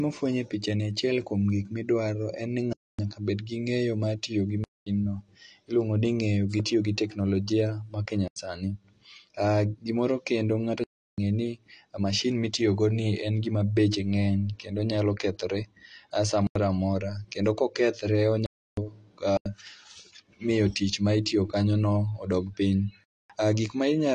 mafwenyo e picha ni achiel kuom gik midwaro en ni ng'ato nyaka bed gi ng'eyo mar tiyo gi mashin no. Iluongo ni ng'eyo gi tiyo gi teknolojia ma ke nyasani. Ah gimoro kendo ng'ato ng'e ni mashin mitiyogo ni en gima beche ng'eny kendo nyalo kethore a samora mora. Kendo kokethre onyalo a miyo tich ma itiyo kanyo no odog piny. Ah gik ma inyalo